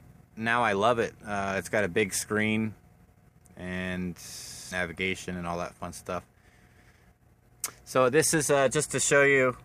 now I love it. Uh, it's got a big screen and navigation, and all that fun stuff. So this is uh, just to show you.